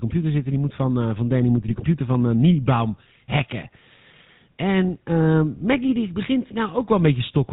computer zitten. Die moet van, eh, van Danny moet die computer van uh, hacken. En ehm, Maggie die begint nou ook wel een beetje Stockholm